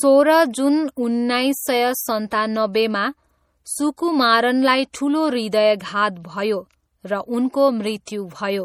सोह्र जुन उन्नाइस सय सन्तानब्बेमा, सुकुमारनलाई ठुलो हृदयाघात भयो र उनको मृत्यु भयो।